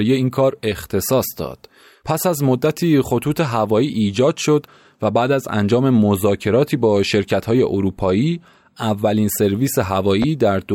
این کار اختصاص داد پس از مدتی خطوط هوایی ایجاد شد و بعد از انجام مذاکراتی با شرکت‌های اروپایی اولین سرویس هوایی در